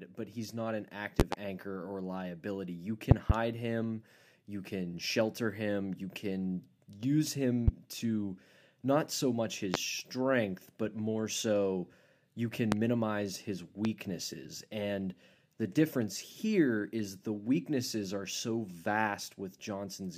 but he's not an active anchor or liability, you can hide him, you can shelter him, you can use him to not so much his strength, but more so you can minimize his weaknesses. And the difference here is the weaknesses are so vast with Johnson's